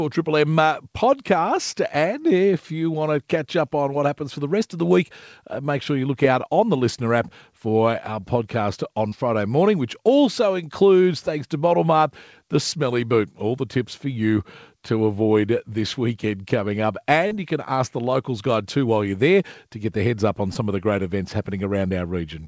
Triple M uh, podcast. And if you want to catch up on what happens for the rest of the week, uh, make sure you look out on the listener app for our podcast on Friday morning, which also includes, thanks to Bottle the smelly boot. All the tips for you to avoid this weekend coming up. And you can ask the locals guide too while you're there to get the heads up on some of the great events happening around our region.